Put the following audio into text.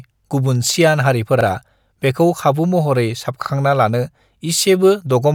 गुबुन सियान हारिफोरा बेखौ खाबु महरै साबखांना लानो इसेबो